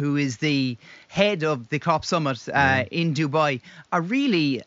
who is the head of the COP summit uh, in Dubai, a really